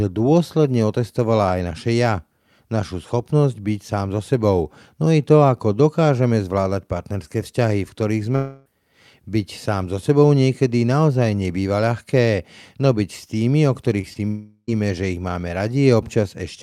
dôsledne otestovala aj naše ja, našu schopnosť byť sám so sebou, no i to, ako dokážeme zvládať partnerské vzťahy, v ktorých sme. Byť sám so sebou niekedy naozaj nebýva ľahké, no byť s tými, o ktorých si myslíme, že ich máme radi, je občas ešte